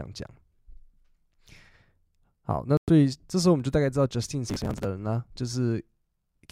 样讲。好，那所以这时候我们就大概知道 Justin 是一个什么样子的人呢？就是